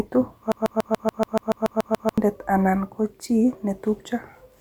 sigindet anan ko chi netupcho